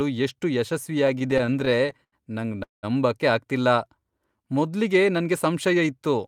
ಎಷ್ಟು ಯಶಸ್ವಿಯಾಗಿದೆ ಅಂದ್ರೆ ನಂಗ್ ನಂಬಕ್ಕೆ ಆಗ್ತಿಲ್ಲ. ಮೊದ್ಲಿಗೆ ನನ್ಗೆ ಸಂಶಯ ಇತ್ತು,